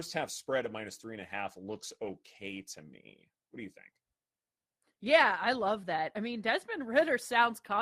half spread of minus three and a half looks okay to me what do you think yeah, I love that. I mean, Desmond Ridder sounds